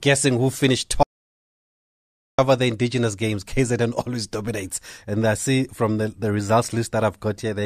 guessing who finished tops cover the Indigenous Games. KZN always dominates, and I see from the, the results list that I've got here they